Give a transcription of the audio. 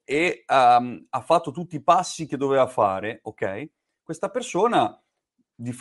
e um, ha fatto tutti i passi che doveva fare, ok? Questa persona di